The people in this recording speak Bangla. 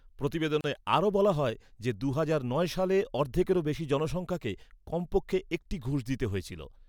প্রতিবেদনে আরও বলা হয় যে দুহাজার নয় সালে অর্ধেকেরও বেশি জনসংখ্যাকে কমপক্ষে একটি ঘুষ দিতে হয়েছিল।